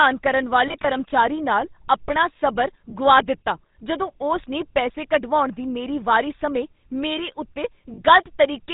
ਕਰਨ ਵਾਲੇ ਕਰਮਚਾਰੀ ਨਾਲ ਆਪਣਾ ਸਬਰ ਗੁਆ ਦਿੱਤਾ ਜਦੋਂ ਉਸ ਨੇ ਪੈਸੇ ਕਢਵਾਉਣ ਦੀ ਮੇਰੀ ਵਾਰੀ ਸਮੇਂ ਮੇਰੇ ਉੱਤੇ ਗ਼ਲਤ ਤਰੀਕੇ